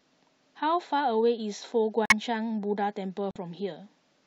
how far away is Fo Guang Shan Buddha Temple from here